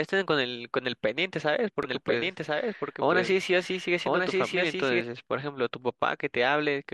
estén con el, con el pendiente, ¿sabes? Porque pues, aún así, sí o sí, sigue siendo tu familia. Entonces, por ejemplo, tu papá que te hable, que